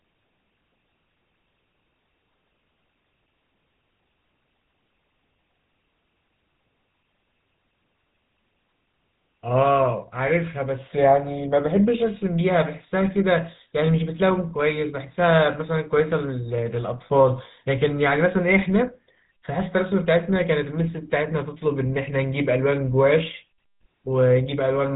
اه عارفها بس يعني ما بحبش ارسم بيها بحسها كده يعني مش بتلون كويس بحسها مثلا كويسه لل- للاطفال لكن يعني مثلا احنا في حصه الرسم بتاعتنا كانت المس بتاعتنا تطلب ان احنا نجيب الوان جواش ونجيب الوان